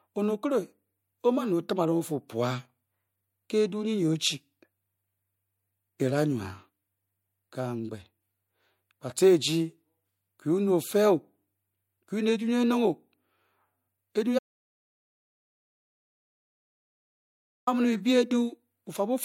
fu puia